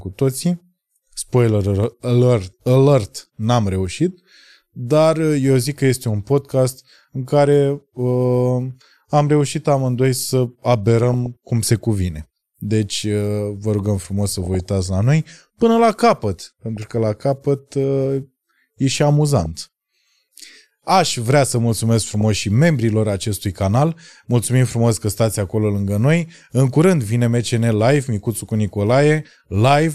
cu toții. Spoiler alert, alert n-am reușit, dar eu zic că este un podcast în care uh, am reușit amândoi să aberăm cum se cuvine. Deci uh, vă rugăm frumos să vă uitați la noi până la capăt, pentru că la capăt uh, e și amuzant. Aș vrea să mulțumesc frumos și membrilor acestui canal. Mulțumim frumos că stați acolo lângă noi. În curând vine MCN Live, Micuțu cu Nicolae. Live,